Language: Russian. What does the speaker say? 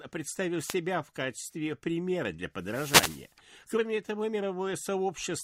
представил себя в качестве примера для подражания. Кроме того, мировое сообщество